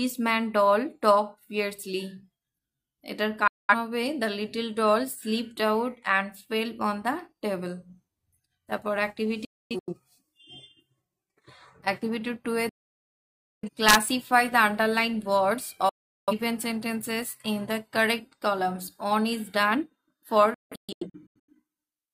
man doll talk fiercely এটার হবে the little doll slipped out and fell on the table তারপর activity two activity two A classify the underline words given sentences in the correct columns one is done for you